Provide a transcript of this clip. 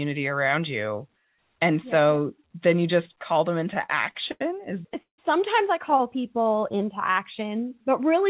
community around you. And yeah. so then you just call them into action is sometimes I call people into action, but really